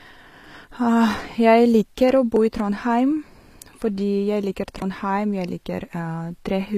Jeg liker å bo i Trondheim, fordi jeg liker Trondheim, jeg liker